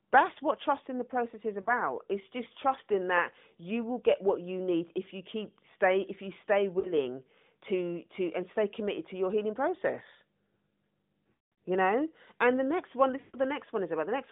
that's what trusting the process is about it's just trusting that you will get what you need if you keep stay if you stay willing to to and stay committed to your healing process you know and the next one this the next one is about the next